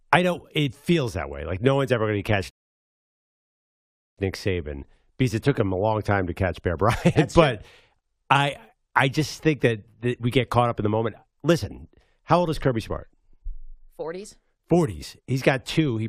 I know it feels that way. Like no one's ever going to catch Nick Saban because it took him a long time to catch Bear Bryant. That's but true. I I just think that, that we get caught up in the moment. Listen, how old is Kirby Smart? 40s. 40s. He's got two. He